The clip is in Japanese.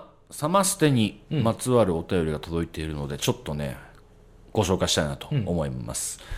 サマステにまつわるお便りが届いているので、ちょっとねご紹介したいなと思います、